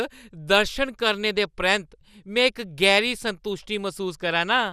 दर्शन करने परैंत्त में इक गैह्‌री संतुश्टी मसूस करा ना आं।